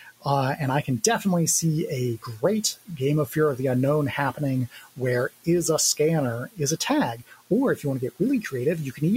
uh, and I can definitely see a great game of Fear of the Unknown happening where is a scanner is a tag, or if you want to get really creative, you can